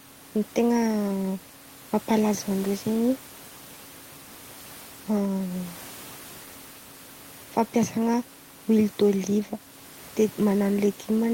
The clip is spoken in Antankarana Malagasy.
ny ten̈a mampalaza andrô zen̈y fampiasan̈a oily doliva. De manano legioma